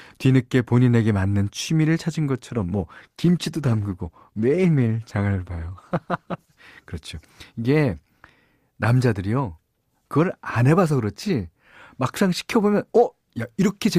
뒤늦게 본인에게 맞는 취미를 찾은 것처럼 뭐 김치도 담그고 매일매일 장을 봐요. 그렇죠. 이게 남자들이요. 그걸 안 해봐서 그렇지 막상 시켜보면 어? 야 이렇게